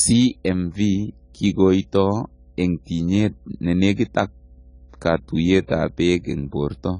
CMV kikoitoo eng' tinyeet nenekiit ak katiuyet ab beek eng' borto